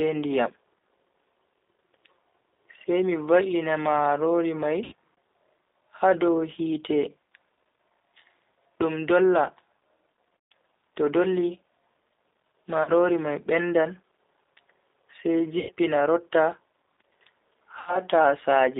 ndiyam, sai mi va'ina marori mai ha dow hite dum dolla. to dolli marori mai bendan sai jippina rotta tasaaje